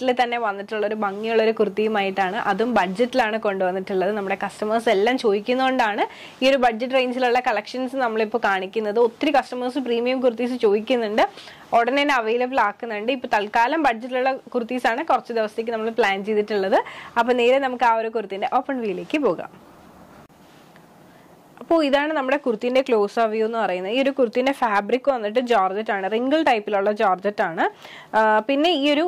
തന്നെ വന്നിട്ടുള്ള ഒരു ഭംഗിയുള്ളൊരു കുർത്തിയുമായിട്ടാണ് അതും ബഡ്ജറ്റിലാണ് കൊണ്ടുവന്നിട്ടുള്ളത് നമ്മുടെ കസ്റ്റമേഴ്സ് എല്ലാം ചോദിക്കുന്നതുകൊണ്ടാണ് ഈ ഒരു ബഡ്ജറ്റ് റേഞ്ചിലുള്ള കളക്ഷൻസ് നമ്മളിപ്പോൾ കാണിക്കുന്നത് ഒത്തിരി കസ്റ്റമേഴ്സ് പ്രീമിയം കുർത്തീസ് ചോദിക്കുന്നുണ്ട് ഉടനെ തന്നെ അവൈലബിൾ ആക്കുന്നുണ്ട് ഇപ്പോൾ തൽക്കാലം ബഡ്ജറ്റിലുള്ള കുർത്തീസാണ് കുറച്ച് ദിവസത്തേക്ക് നമ്മൾ പ്ലാൻ ചെയ്തിട്ടുള്ളത് അപ്പോൾ നേരെ നമുക്ക് ആ ഒരു കുർത്തീൻ്റെ ഓപ്പൺ വീലേക്ക് പോകാം അപ്പോൾ ഇതാണ് നമ്മുടെ കുർത്തിൻ്റെ ക്ലോസ് വ്യൂ എന്ന് പറയുന്നത് ഈ ഒരു കുർത്തിൻ്റെ ഫാബ്രിക് വന്നിട്ട് ജോർജറ്റ് ആണ് റിങ്കിൾ ടൈപ്പിലുള്ള ജോർജറ്റ് ആണ് പിന്നെ ഈ ഒരു